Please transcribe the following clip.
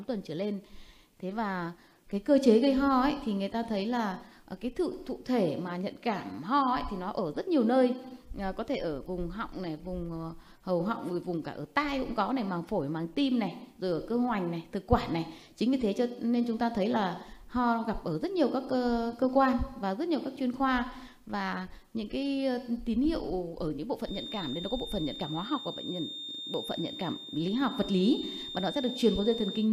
tuần trở lên thế và cái cơ chế gây ho ấy thì người ta thấy là ờ, cái thụ thụ thể mà nhận cảm ho ấy thì nó ở rất nhiều nơi Ờ, có thể ở vùng họng này vùng ờ, hầu họng rồi vùng cả ở tai cũng có này màng phổi màng tim này rồi ở cơ hoành này thực quản này chính vì thế cho nên chúng ta thấy là ho gặp ở rất nhiều các cơ, cơ quan và rất nhiều các chuyên khoa và những cái ờ, tín hiệu ở những bộ phận nhận cảm đấy nó có bộ phận nhận cảm hóa học và bệnh nhân bộ phận nhận cảm lý học vật lý và nó sẽ được truyền qua dây thần kinh